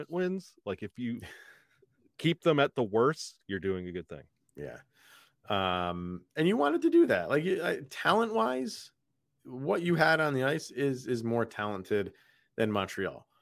wins. Like if you keep them at the worst, you're doing a good thing. Yeah. Um, and you wanted to do that. Like uh, talent wise, what you had on the ice is is more talented than Montreal.